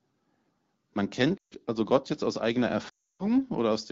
Man kennt also Gott jetzt aus eigener Erfahrung oder aus den